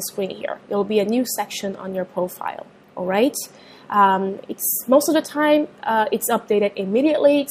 screen here. it will be a new section on your profile, all right? Um, it's most of the time uh, it's updated immediately.